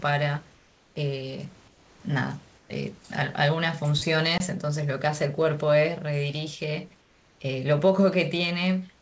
para, eh, nada, eh, al- algunas funciones. Entonces, lo que hace el cuerpo es redirige eh, lo poco que tiene.